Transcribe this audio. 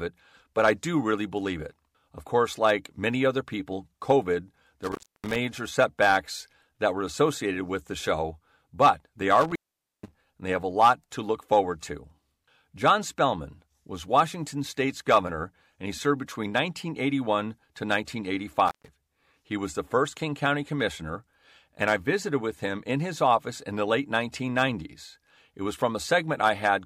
it, but I do really believe it. Of course, like many other people, COVID, there major setbacks that were associated with the show, but they are and they have a lot to look forward to. John Spellman was Washington state's governor and he served between 1981 to 1985. He was the first King County commissioner and I visited with him in his office in the late 1990s. It was from a segment I had